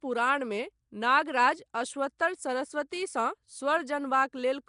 पुराणमे, नागराज अश्वत्तर सरस्वतीसँ स्वर जनबाक लेल